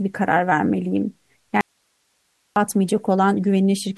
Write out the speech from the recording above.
bir karar vermeliyim? Yani batmayacak olan güvenilir